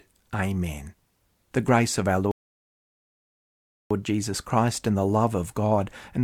Amen. The grace of our Lord Jesus Christ, and the love of God, and